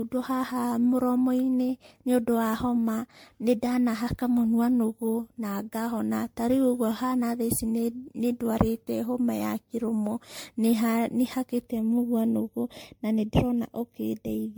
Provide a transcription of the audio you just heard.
thundo haha mũromo-inĩ nĩ ũndũ wa homa, nĩ ndanahaka mũnuanũgũ na ngahona. Ta rĩu ũguo hana thaa ici nĩ ndwarĩte homa ya kĩroma nĩ hakĩte mũguanũgũ, na nĩ ndĩrona ũkĩndeithia.